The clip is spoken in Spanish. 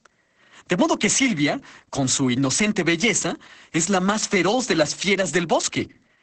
De modo que Silvia, con su inocente belleza, es la más feroz de las fieras del bosque.